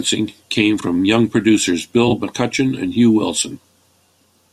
came from young producers, Bill McCutchen and Hugh Wilson.